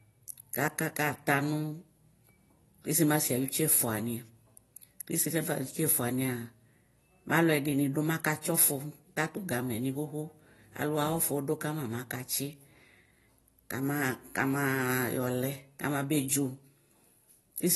kakaka tanʋ krisimasi ayʋtsi ɛƒʋaniɛ krisiƒaƒ ayʋtsi ɛfʋania malʋɛdini dʋ makatsi ɔƒʋ tatʋ gamɛ ni hoho alowa ɔƒʋ dʋkama makatsi kamaɣa yɔlɛ kamabe dzo